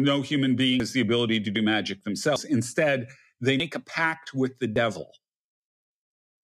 no human being has the ability to do magic themselves. Instead, they make a pact with the devil